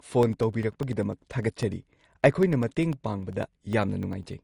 Phone ꯇꯧꯕꯤꯔꯛꯄꯒꯤꯗꯃꯛ ꯊꯥꯒꯠꯆꯔꯤ꯫ ꯑꯩꯈꯣꯏꯅ ꯃꯇꯦꯡ ꯄꯥꯡꯕꯗ ꯌꯥꯝꯅ ꯅꯨꯡꯉꯥꯏꯖꯩ꯫